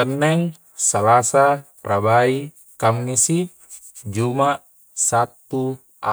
Sanneng salasa rabai kammisi juma' sabtu